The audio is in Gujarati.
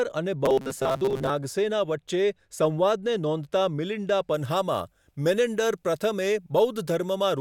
અને બૌદ્ધ સાધુ નાગસેના વચ્ચે સંવાદને નોંધતા મિલિન્ડા પન્હામાં મેનેન્ડર પ્રથમે બૌદ્ધ ધર્મમાં